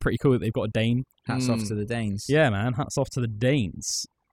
pretty cool that they've got a Dane. Hats mm. off to the Danes. Yeah, man, hats off to the Danes.